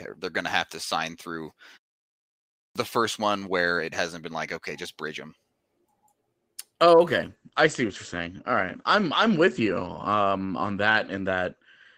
have, they're going to have to sign through. the first one where it hasn't been like, okay, just bridge them. Oh, okay. I see what you're saying. All right, I'm I'm with you um, on that, and that